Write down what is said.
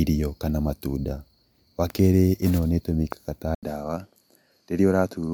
irio kana matunda, wa kerĩ ĩno nĩ ĩtũmĩkaga ta dawa. Rĩrĩa ũraturwo